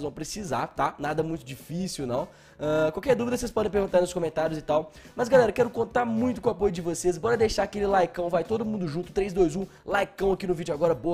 vão precisar, tá? Nada muito difícil, não. Uh, qualquer dúvida, vocês podem perguntar nos comentários e tal. Mas, galera, quero contar muito com o apoio de vocês. Bora deixar aquele likeão, vai todo mundo junto. 3, 2, 1, likeão aqui no vídeo agora. Boa,